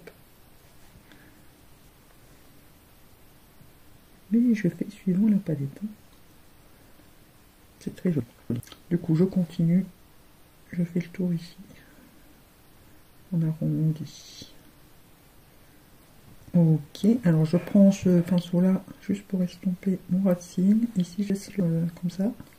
Mais je fais suivant la palette. Hein. C'est très joli. Du coup je continue. Je fais le tour ici arrondi. ok alors je prends ce pinceau là juste pour estomper mon racine ici je laisse euh, comme ça